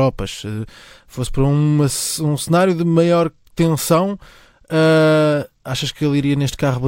tropas, se fosse para uma, um cenário de maior tensão, uh, achas que ele iria neste carro